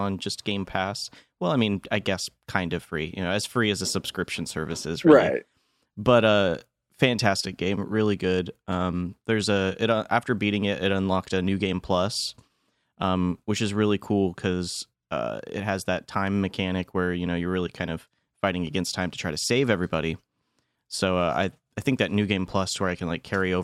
on just Game Pass. Well, I mean, I guess kind of free, you know, as free as a subscription service is, really. right? But uh, fantastic game, really good. Um, there's a it uh, after beating it, it unlocked a new game plus, um, which is really cool because uh, it has that time mechanic where you know you're really kind of fighting against time to try to save everybody. So uh, I I think that new game plus where I can like carry over